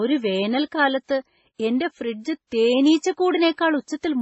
ഒരു വേനൽക്കാലത്ത് എന്‍റെ ഫ്രിഡ്ജ് തേനീച്ചക്കൂടിനെക്കാൾ ഉച്ചത്തിൽ